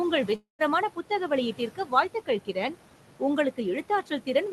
உங்கள் வெற்றிகரமான புத்தக வெளியீட்டிற்கு வாழ்த்துகள், கிரண், உங்களுக்கு எழுத்தாற்றல் திறன்